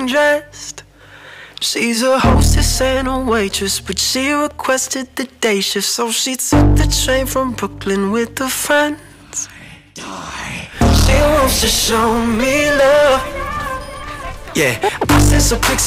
dressed. She's a hostess and a waitress, but she requested the day shift, so she took the train from Brooklyn with her friends. She wants to show me love. Yeah, I sent some pics